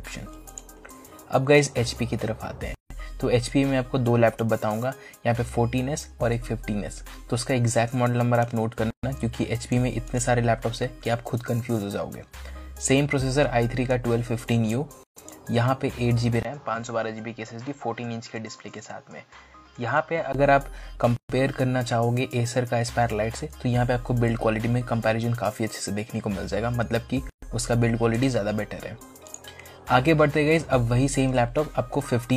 description अब guys H की तरफ आते हैं तो एच में आपको दो लैपटॉप बताऊँगा यहाँ पे 14S और एक 15S तो उसका एग्जैक्ट मॉडल नंबर आप नोट करना क्योंकि एच में इतने सारे लैपटॉप्स हैं कि आप खुद कन्फ्यूज़ हो जाओगे सेम प्रोसेसर आई थ्री का ट्वेल्व फिफ्टीन यू यहाँ पर एट जी बी रैम पाँच सौ बारह जी बी की S S D fourteen inch के डिस्प्ले के साथ में यहाँ पे अगर आप कंपेयर करना चाहोगे एसर का स्पायर लाइट से तो यहाँ पे आपको बिल्ड क्वालिटी में कंपैरिजन काफ़ी अच्छे से देखने को मिल जाएगा मतलब कि उसका बिल्ड क्वालिटी ज़्यादा बेटर है आगे बढ़ते गए अब वही सेम लैपटॉप आपको